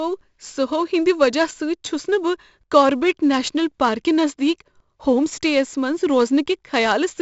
سہَو ہٕندِ وجہ سۭتۍ چُھس نہٕ بہٕ کاربیٹ نیشنل پارکِہ نزدیک ہوم سٹے یس منٛز روزنہٕ کہ خیال